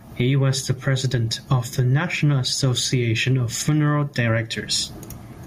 He was president of the National Association of Funeral Directors.